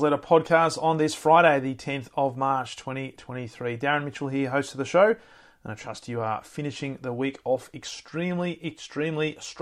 Leader podcast on this Friday, the 10th of March 2023. Darren Mitchell here, host of the show, and I trust you are finishing the week off extremely, extremely